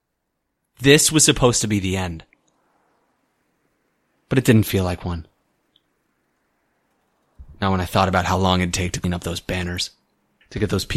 This was supposed to be the end. But it didn't feel like one. Now, when I thought about how long it'd take to clean up those banners, to get those